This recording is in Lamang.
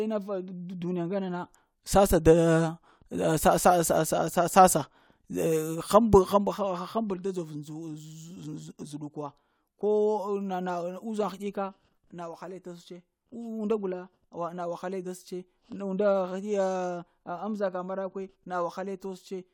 ina va duniya ngana na sassa da sa, sa sassa deh həm-həmb həmbal da dzo dzə-dzə zəɗuk wa ko na na uzaŋ həɗika na wahale tos tse u unda gula na wahale tos tse na unda heɗi, ah-ah amzaka marakwe na wahale tos tse,